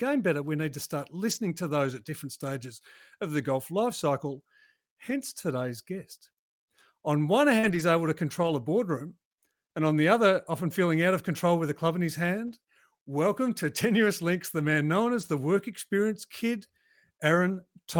game better, we need to start listening to those at different stages of the golf life cycle, hence today's guest. On one hand, he's able to control a boardroom, and on the other, often feeling out of control with a club in his hand. Welcome to Tenuous Links, the man known as the work experience kid, Aaron